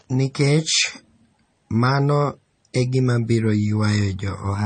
Nikech, mano e gima biro ywayo jo